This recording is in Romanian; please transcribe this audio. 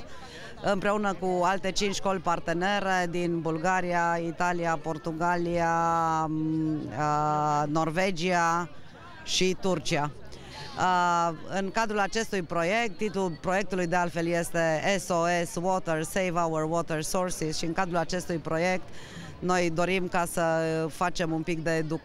împreună cu alte cinci școli partenere din Bulgaria, Italia, Portugalia, mm, uh, Norvegia și Turcia. Uh, în cadrul acestui proiect, titlul proiectului de altfel este SOS Water, Save Our Water Sources și în cadrul acestui proiect noi dorim ca să facem un pic de